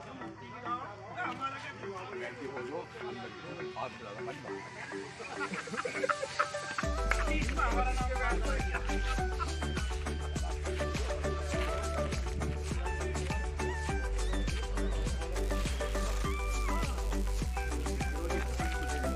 है हमारा क्या हुआ हो जो आज चला भाई ठीक है हमारा नाम क्या है